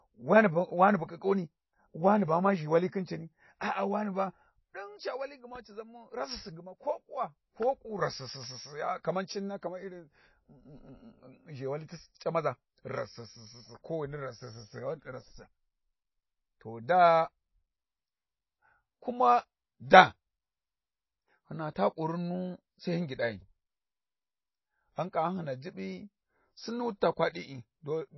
Wa wani bu kikkuni wane ba ma zhi wali khin cani aa wane ba cica wali gma ci zamu rasisi gma ko kuwa ko ku rasisisi kama cinna kamar irin zhewali ti sinni c'amaza rasisisi kowani rasasisisa to daa kuma daa hyina ta kurunnu sai hyin gyiɗayi, ghan ƙahyin hyina jubbi sinni wuti ta kwa ɗi'i,